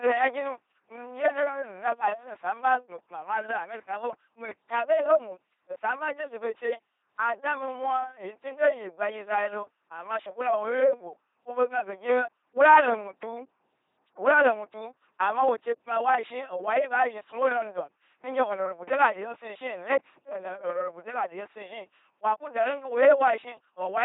ze ye yan gyi nu mye miye miyan mbayi mba osa mi ba gbmi kpa ma lo america yeto to aboyi honu osa mba je zebe cher ada mi mwa ntu nge mi gbagyi zalo ama shekwola wo wye wye yi gwo wo bo gna ge gye walalo mu tu, wola lo mutu amo wo che pma wa zhni owayi ba zhni simo london ngye honourebu danladi osu zhin, late honourable danladi osu zhin wa ku da lone ge wo ye wa zhin owa